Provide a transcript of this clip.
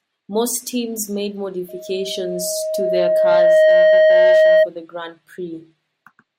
Some teams made modifications to their cars in preparation for the Grand Prix.